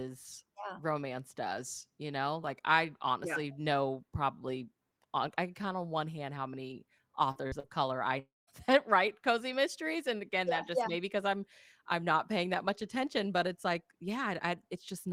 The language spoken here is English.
as yeah. romance does. You know, like I honestly yeah. know probably on, I can count on one hand how many authors of color I that write cozy mysteries. And again, yeah, that just yeah. maybe because I'm I'm not paying that much attention, but it's like, yeah, I, I, it's just